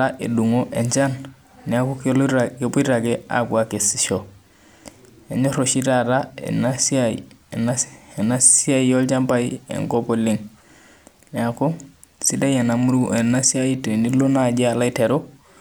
edungo enchan neeku kepuoito ake akesisho enyor oshi taata enasiai olchambai emurua oleng neeku sidai naaji enasiai tenilo naaji aiteru